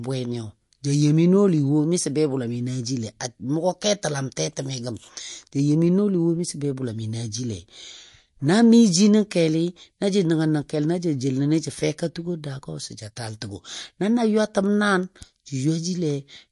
bweniyo ja you mi nɔɔli wo miso bwebulami naa jile a mʊgɔ ketəlam tɛtɛmi gəm ja you mi nɔɔli wo miso bwebulami naa jile na mɨ jinə keli, na jə nəngnə kel na ja jel nəni ja fɛka təgo a daagɔ səja taltəgɔ, na na ywatəm naan jə ywajile